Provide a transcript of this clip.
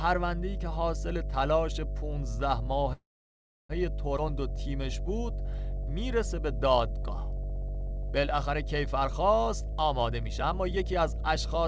پرونده‌ای که حاصل تلاش 15 ماهه لند و تیمش بود میرسه به دادگاه. بالاخره کیفرخواست آماده میشه اما یکی از اشخاص